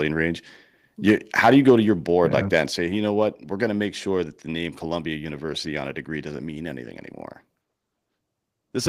billion range. You, how do you go to your board yeah. like that and say, you know what, we're going to make sure that the name Columbia University on a degree doesn't mean anything anymore? This